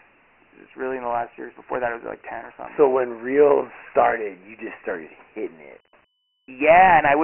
just really in the last years. Before that, it was like ten or something. So when Reels started, you just started hitting it. Yeah, and I